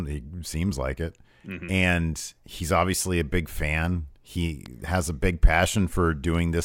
he seems like it. Mm-hmm. And he's obviously a big fan. He has a big passion for doing this